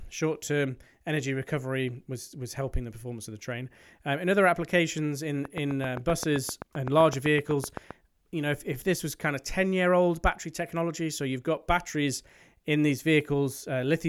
short term energy recovery was was helping the performance of the train. Um, in other applications, in in uh, buses and larger vehicles. You know, if, if this was kind of 10 year old battery technology, so you've got batteries in these vehicles, uh, lithium